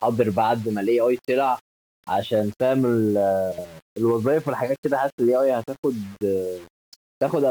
بعد ما الاي اي طلع عشان فاهم ال- آه، الوظايف والحاجات كده حاسس الاي اي هتاخد تاخد